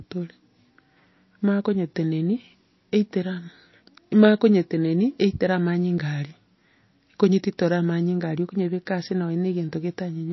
Nyobutore. Nimanye konyetenenia, eitera ama nianye konyetenenia, eitera amanyinga aria, ekonyititora amanyinga ara okonyabeka ase nonya egento getanyenyore